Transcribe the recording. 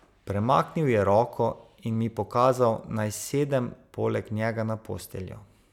Premaknil je roko in mi pokazal, naj sedem poleg njega na posteljo.